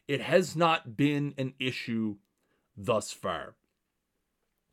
It has not been an issue thus far.